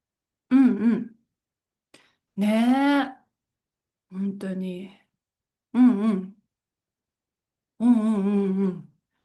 うんうん。ねえ。本当に。うんうん。うんうんうんうん。